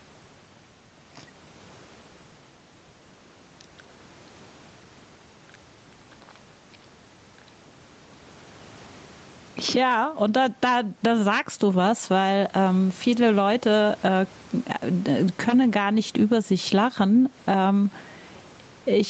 Ja, und da, da, da sagst du was, weil ähm, viele Leute äh, können gar nicht über sich lachen. Ähm, ich,